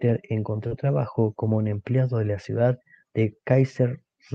encontró trabajo como un empleado de la ciudad de Kaiserslautern.